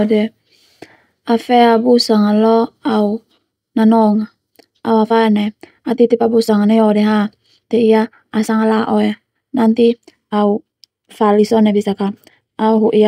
de au fe au busanga lo au nanong a au afadan ae au titip au busanga nai o de ha te ia au Sanga la'o ia nanti au fali sone besak a au hoi